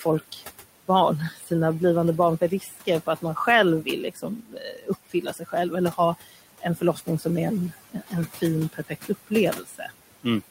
folk barn, sina blivande barn för risker för att man själv vill liksom eh, uppfylla sig själv eller ha en förlossning som är en, en fin, perfekt upplevelse. Mm.